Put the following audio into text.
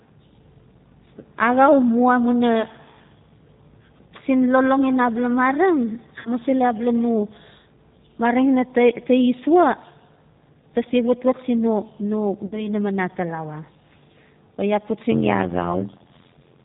Aaxau mu amuina sin lolong ina abala mareng amusili abala no mareng ina tai sua ta se watwat sin no no inaman atalawa, o ya puchaxi axau.